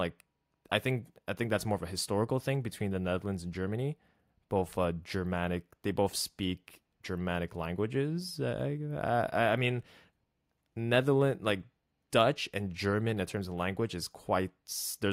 like, I think, I think that's more of a historical thing between the Netherlands and Germany both uh, Germanic. They both speak Germanic languages. Uh, I, I, I mean, Netherlands like Dutch and German in terms of language is quite. There's